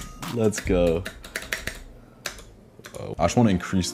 let's go. I just want to increase the